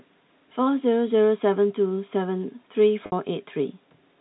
four zero zero seven two seven three four eight three